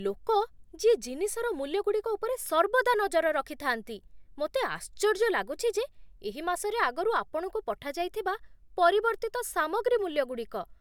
ଲୋକ ଯିଏ ଜିନିଷର ମୁଲ୍ୟଗୁଡ଼ିକ ଉପରେ ସର୍ବଦା ନଜର ରଖିଥାନ୍ତି , ମୋତେ ଆଶ୍ଚର୍ଯ୍ୟ ଲାଗୁଛି ଯେ ଏହି ମାସରେ ଆଗରୁ ଆପଣଙ୍କୁ ପଠାଯାଇଥିବା ପରିବର୍ତ୍ତିତ ସାମଗ୍ରୀ ମୂଲ୍ୟଗୁଡ଼ିକ